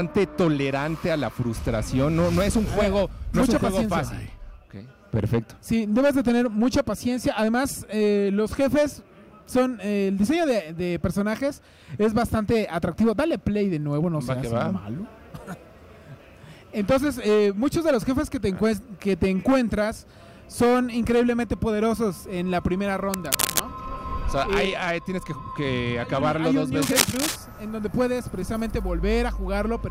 tolerante a la frustración. No, no es un juego, no es fácil perfecto. Sí, debes de tener mucha paciencia. Además, eh, los jefes son eh, el diseño de, personajes es bastante atractivo. Dale play de nuevo, no seas malo. Entonces, eh, muchos de los jefes que te, que te encuentras son increíblemente poderosos en la primera ronda, ¿no? O sea, eh, ahí tienes que, que acabarlo dos en donde puedes precisamente volver a jugarlo,